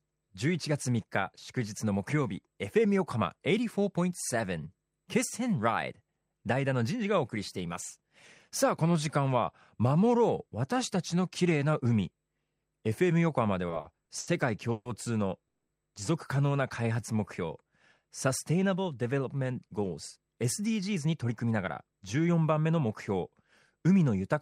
11月3日祝日の木曜日 FM 横浜84.7 Kiss and Ride 代打の人事がお送りしていますさあこの時間は守ろう私たちの綺麗な海 FM 横浜では世界共通の持続可能な開発目標 Sustainable Development Goals SDGs に取り組みながら14番目の目標海の豊